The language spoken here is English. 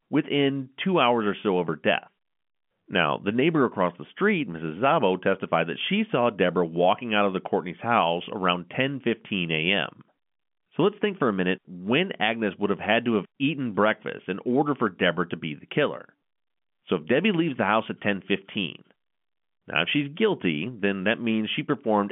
within two hours or so of her death. Now, the neighbor across the street, Mrs. Zabo, testified that she saw Deborah walking out of the Courtney's house around 10:15 a.m. So let's think for a minute when Agnes would have had to have eaten breakfast in order for Deborah to be the killer. So if Debbie leaves the house at 10:15, now if she's guilty, then that means she performed